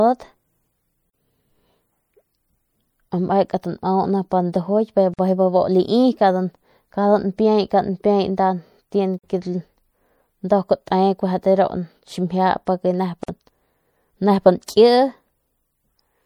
mekat nmau ni pa ndujuyet nduk ndu bijiy bu lai cada npiay cada npiay te te biu ximjia pa ke nep nki.